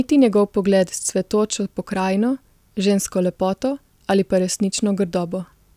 njegov pogled s cvetočo pokrajino, žensko lepoto ali pa resnično grdobo.